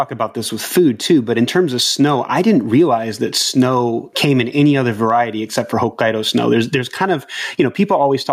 about this with food too, but in terms of snow, I didn't realize that snow came in any other variety except for Hokkaido snow. There's, there's kind of, you know, people always